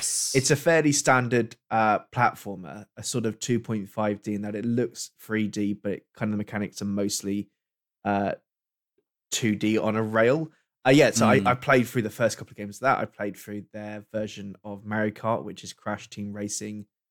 yes, it's a fairly standard uh, platformer, a sort of 2.5D in that it looks 3D, but it, kind of the mechanics are mostly uh, 2D on a rail. Uh, yeah, so mm. I, hmm. I, played through the first couple of games of that. I played through their version of Mario Kart, which is Crash Team Racing.